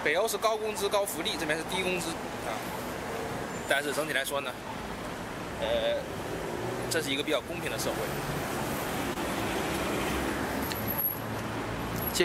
北欧是高工资高福利，这边是低工资啊。但是整体来说呢，呃，这是一个比较公平的社会。进